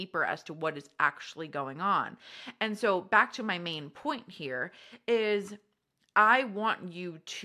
deeper as to what is actually going on. And so, back to my main point here is. I want you